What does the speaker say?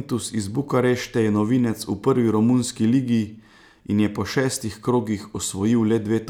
iz Bukarešte je novinec v prvi romunski ligi in je po šestih krogih osvojil le dve